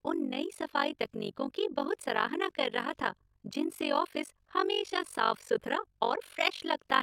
उन नई सफाई तकनीकों की बहुत सराहना कर रहा था जिनसे ऑफिस हमेशा साफ सुथरा और फ्रेश लगता